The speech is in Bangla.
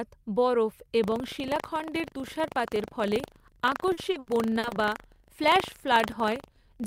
বরফ এবং শিলাখণ্ডের তুষারপাতের ফলে আকস্মিক বন্যা, বা ফ্ল্যাশ ফ্লাড হয়, যেটি